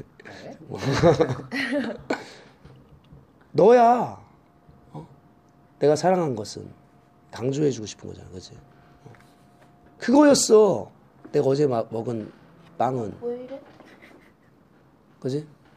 너야 어? 내가 사랑한 것은 강조해주고 싶은 거잖아, 그지? 그거였어. 내가 어제 마, 먹은 빵은. 왜 이래? 그지?